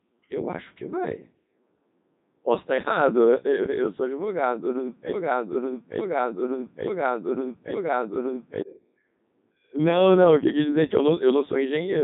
eu acho que vai. Posso estar errado, eu, eu sou advogado, mas Não, não, o que eu quis dizer é que eu não, eu não sou engenheiro,